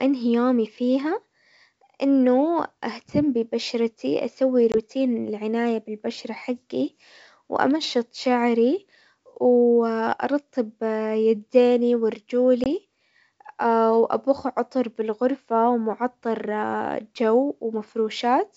انهي يومي فيها انه اهتم ببشرتي، اسوي روتين للعناية بالبشرة حقي، وامشط شعري وارطب يديني ورجولي، وابخ عطر بالغرفة ومعطر جو ومفروشات